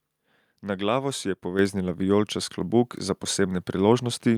Na glavo si je poveznila vijoličast klobuk za posebne priložnosti,